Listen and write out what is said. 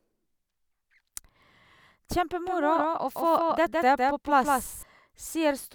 - Kjempemoro å få dette på plass, sier